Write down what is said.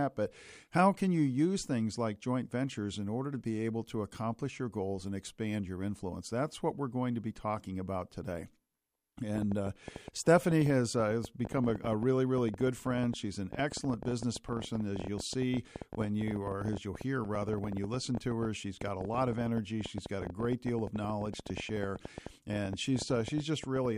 that, but how can you use things like joint ventures in order to be able to accomplish your goals and expand your influence? That's what we're going to be talking about today. And uh, Stephanie has, uh, has become a, a, really, really good friend. She's an excellent business person, as you'll see when you, or as you'll hear rather, when you listen to her. She's got a lot of energy. She's got a great deal of knowledge to share, and she's uh, she's just really